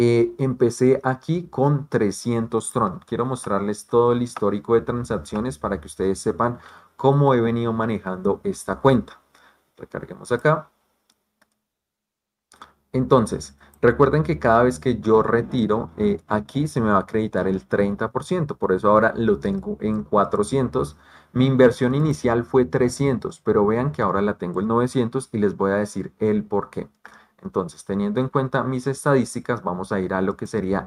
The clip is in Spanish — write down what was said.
eh, empecé aquí con 300 Tron. Quiero mostrarles todo el histórico de transacciones para que ustedes sepan cómo he venido manejando esta cuenta. Recarguemos acá. Entonces, recuerden que cada vez que yo retiro, eh, aquí se me va a acreditar el 30%, por eso ahora lo tengo en 400. Mi inversión inicial fue 300, pero vean que ahora la tengo en 900 y les voy a decir el por qué. Entonces, teniendo en cuenta mis estadísticas, vamos a ir a lo que sería